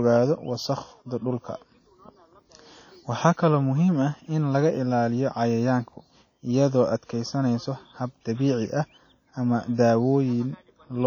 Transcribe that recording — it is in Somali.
fogaado wasakhda dhulka. Waxaa kaloo muhiim ah in laga ilaaliyo cayayaanka, iyadoo la adeegsanayo habab dabiici ah ama daawooyin